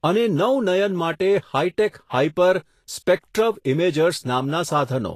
અને નૌ નયન માટે હાઈટેક હાઈપર, સ્પેકટ્રવ ઇમેજર્સ નામના સાધનો.